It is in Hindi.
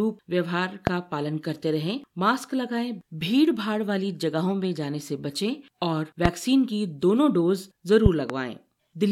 व्यवहार का पालन करते रहें, मास्क लगाएं, भीड़ भाड़ वाली जगहों में जाने से बचें और वैक्सीन की दोनों डोज जरूर लगवाएं। दिल्ली